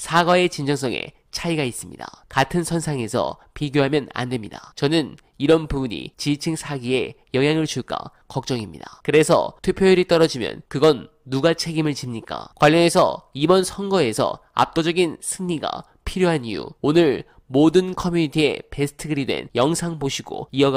사과의 진정성에 차이가 있습니다. 같은 선상에서 비교하면 안 됩니다. 저는 이런 부분이 지지층 사기에 영향을 줄까 걱정입니다. 그래서 투표율이 떨어지면 그건 누가 책임을 집니까? 관련해서 이번 선거에서 압도적인 승리가 필요한 이유 오늘 모든 커뮤니티에 베스트 글이 된 영상 보시고 이어가